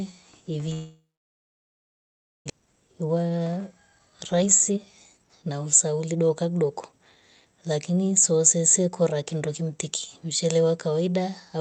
ivili waa raisi na usauli boka kidoko kakini swa sweswe kora kindoki kimtiki mshele wa kawaida au